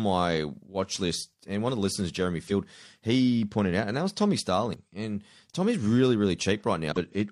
my watch list, and one of the listeners, Jeremy Field, he pointed out, and that was Tommy Starling. And Tommy's really really cheap right now, but it